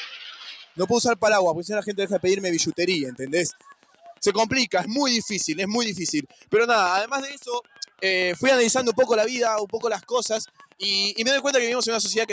No puedo usar paraguas, porque si no la gente deja de pedirme billutería, ¿entendés? Se complica, es muy difícil, es muy difícil. Pero nada, además de eso, eh, fui analizando un poco la vida, un poco las cosas y, me doy cuenta que vivimos en una sociedad que